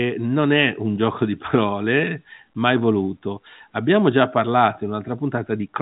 non è un gioco di parole, mai voluto. Abbiamo già parlato in un'altra puntata di